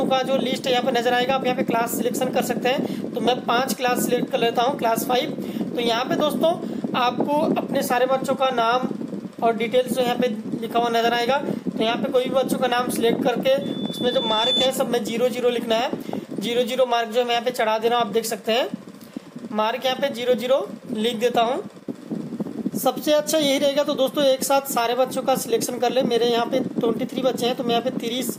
का जो लिस्ट है यहाँ पे नज़र आएगा आप यहाँ पे क्लास सिलेक्शन कर सकते हैं तो मैं पांच क्लास सिलेक्ट कर लेता हूँ क्लास फाइव तो यहाँ पे दोस्तों आपको अपने सारे बच्चों का नाम और डिटेल्स जो यहाँ पे लिखा हुआ नज़र आएगा तो यहाँ पे कोई भी बच्चों का नाम सिलेक्ट करके उसमें जो मार्क है सब में जीरो जीरो लिखना है जीरो जीरो मार्क जो मैं यहाँ पे चढ़ा दे रहा हूँ आप देख सकते हैं मार्क यहाँ पे जीरो जीरो लिख देता हूँ सबसे अच्छा यही रहेगा तो दोस्तों एक साथ सारे बच्चों का सिलेक्शन कर ले मेरे यहाँ पे ट्वेंटी थ्री बच्चे हैं तो मैं यहाँ पे तीस